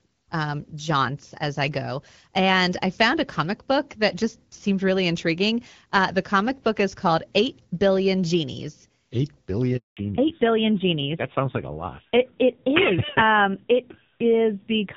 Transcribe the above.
um, jaunts as I go. And I found a comic book that just seemed really intriguing. Uh, the comic book is called Eight Billion Genies. Eight billion genies. Eight billion genies. That sounds like a lot. it, it is. um, it is the